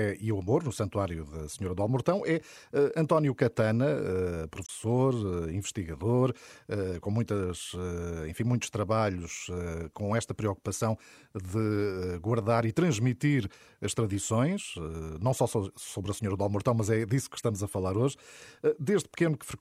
e o amor no Santuário da Senhora do Almortão é uh, António Catana, uh, professor, uh, investigador, com muitas, enfim, muitos trabalhos com esta preocupação de guardar e transmitir as tradições, não só sobre a Senhora do Almortão, mas é disso que estamos a falar hoje. Desde pequeno que